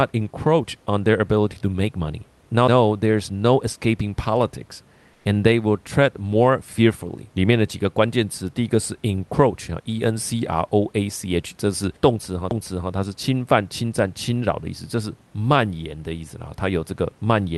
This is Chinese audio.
encroach on their ability to make money. Now know there's no escaping politics, And they will tread more fearfully 里面的几个关键词，第一个是 encroach 啊，E-N-C-R-O-A-C-H，这是动词哈，它是侵犯、侵占、侵扰的意思，这是蔓延的意思啦，它有这个蔓延、